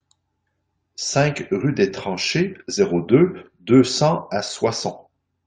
cinq rue des Tranchées, zéro deux, deux cents à Soissons